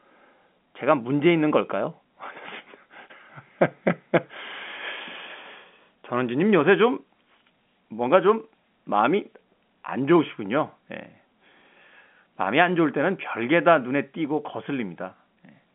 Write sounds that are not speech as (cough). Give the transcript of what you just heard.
제가 문제 있는 걸까요? (laughs) 하셨습니다. (laughs) 전원주님 요새 좀 뭔가 좀 마음이 안 좋으시군요. 예. 마음이 안 좋을 때는 별게 다 눈에 띄고 거슬립니다.